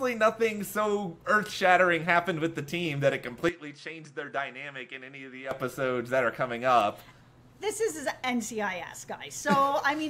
nothing so earth-shattering happened with the team that it completely changed their dynamic in any of the episodes that are coming up this is NCIS, guys. So, I mean,